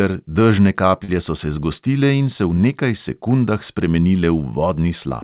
dežne kaplje so se zgostile in se v nekaj sekundah spremenile v vodni slap.